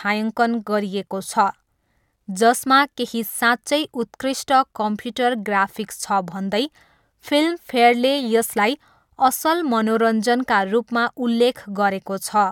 छायाङ्कन गरिएको छ, जसमा केही साँच्चै उत्कृष्ट कम्प्युटर ग्राफिक्स छ भन्दै फिल्मफेयरले यसलाई असल मनोरञ्जनका रूपमा उल्लेख गरेको छ।